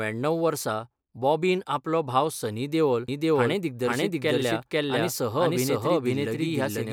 णव्याण्णव वर्सा बॉबीन आपलो भाव सनी देओल हाणें दिग्दर्शीत केल्ल्या आनी सह अभिनेत्री दिल्लगी ह्या सिनेमांत